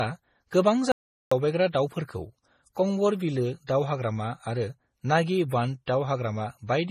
गोबां दावबायग्रा दाउफोरखौ कंवर बिलो दाउ हाग्रामा आरो नागी बांध दाउ हाग्रामा बायदि